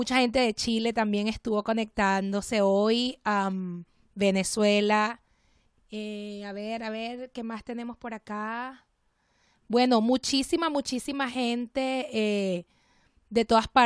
gente de Chile también estuvo conectándose hoy. Venezuela. Eh, a ver, a ver, ¿qué más tenemos por acá? Bueno, muchísima, muchísima gente eh, de todas